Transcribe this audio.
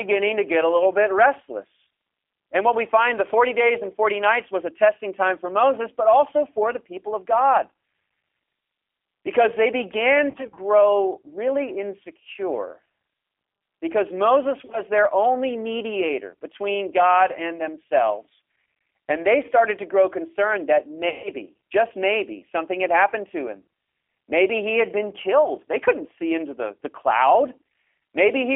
beginning to get a little bit restless. And what we find the 40 days and 40 nights was a testing time for Moses, but also for the people of God. Because they began to grow really insecure because Moses was their only mediator between God and themselves. And they started to grow concerned that maybe, just maybe, something had happened to him. Maybe he had been killed. They couldn't see into the, the cloud. Maybe he